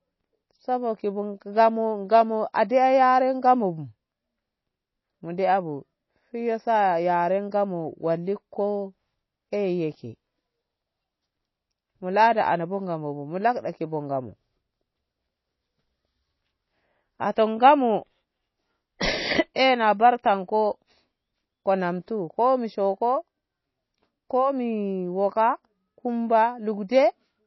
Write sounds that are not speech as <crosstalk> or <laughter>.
saboki bunki Ngamo a dei yaren Ngamo mu dei abu shi yasa yaren Ngamo wallikko e yeke wulada a mo bo Ngamo bo mu lakɗa ki bo Ngamo atan Ngamo <noise> ena barka ko konamtu ko omisho ho komi woka kumba lugude.